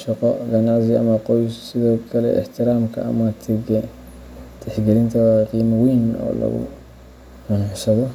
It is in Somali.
shaqo, ganacsi ama qoys. Sidoo kale, ixtiraamka ama tixgelinta waa qiime weyn oo lagu nuuxnuuxsado,